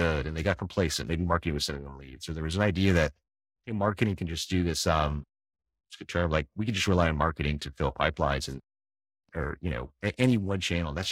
good and they got complacent. Maybe marketing was sending them leads. or there was an idea that hey, marketing can just do this um it's a good term, like we can just rely on marketing to fill pipelines and or you know, a, any one channel, that's